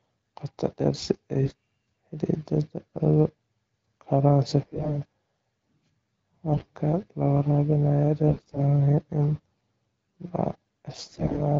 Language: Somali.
qoto dheer si ay xididada ugu koraan si fiican. Marka la waraabinayo dhirta, waxaa muhiim ah in la isticmaalo